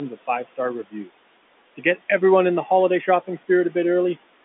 of five star reviews. To get everyone in the holiday shopping spirit a bit early,